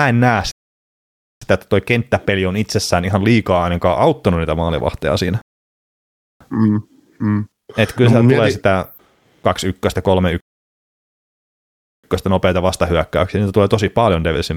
en näe sitä, että toi kenttäpeli on itsessään ihan liikaa ainakaan auttanut niitä maalivahteja siinä. Mm. Mm. Että kyllä no, tulee mieti... sitä 2-1, 3-1 nopeita vastahyökkäyksiä, niitä tulee tosi paljon Devilsin